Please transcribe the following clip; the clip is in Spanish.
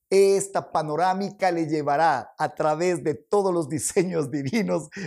esta panorámica le llevará a través de todos los diseños divinos